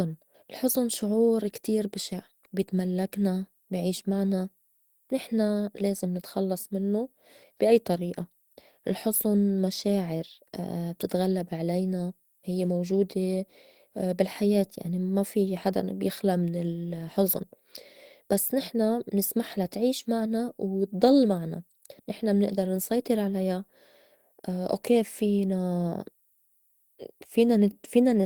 الحُزُن شعور كتير بشع بيتملّكنا بيعيش معنا نحن لازم نتخلّص منّو بي أي طريئة، الحُزُن مشاعر بتتغلّب علينا هيّ موجودة بالحياة يعني ما في حداً بيخلى من ال- الحُزُن بس نحن منسمحلا تعيش معنا وتضل معنا نحن منئدر نسيطر عليا أوكّي فينا- فينا نت فينا